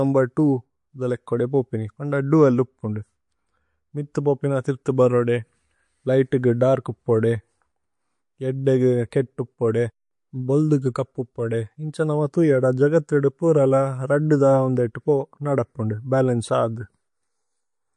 Number ദലേക് കോദേപോപിനി। പോന്ദ ദുഅല് ഉപുന്ദു മിഥു പോപിന ഥിര്ഥു ബരോദേ। ലിഘ്ത്കു ദര്കുപോദേ ഏദ്ദേകു കേത്തുപോദേ ബോല്ദുകു കപുപോദേ। ഏന്ഛന മതു ഇഅദ ജഗത് ഇദു പൂരല രുദ്ദ് ദ ഓന്ദേത്। പോ നദപുന്ദു ബലന്ചേ ആദു